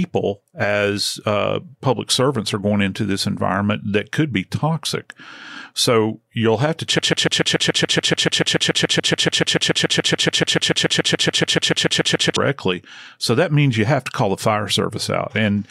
people as uh, public servants are going into this environment that could be toxic. So you'll have to check correctly. So that means you have to call the fire service out. And